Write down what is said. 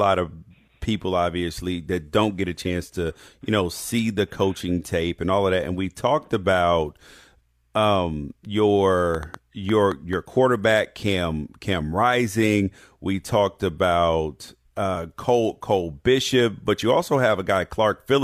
lot of people obviously that don't get a chance to you know see the coaching tape and all of that and we talked about um your your your quarterback cam cam rising we talked about uh, Cole Cole Bishop, but you also have a guy Clark